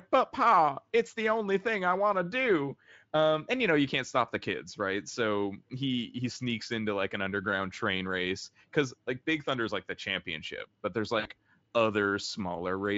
"But pa, it's the only thing I want to do." Um, and you know, you can't stop the kids, right? So he he sneaks into like an underground train race because like Big Thunder is like the championship, but there's like other smaller